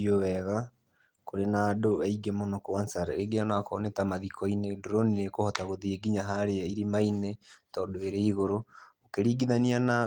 wega kurĩ na andũ aingĩ mũno kwanja, rĩngĩ onokorwo nĩ ta mathiko-inĩ. Drone nĩkuhota gũthiĩ nginya harĩa irima-inĩ tondũ ĩrĩ igũrũ ũkĩringithania na